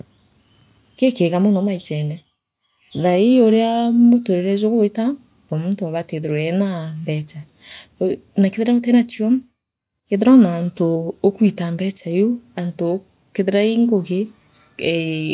kikiega mono maishene thaaii uria muturire jugwita muntu aabati ethire eena mbecha kuu naa keethira ntirachio ithirwa naantu ugwita mbecha iu antu keethira ii ngugi ee